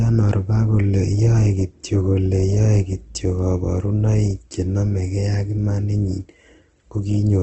oprah kole yoe kityok kole'yoe kityok koborunoik che nome key ak imaninyin,''ko kinyor